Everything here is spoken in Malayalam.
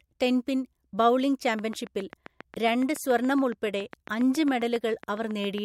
ടെൻപിൻ ബൗളിംഗ് ചാമ്പ്യൻഷിപ്പിൽ രണ്ട് സ്വർണം ഉൾപ്പെടെ അഞ്ച് മെഡലുകൾ അവർ നേടിയിട്ടുണ്ട്.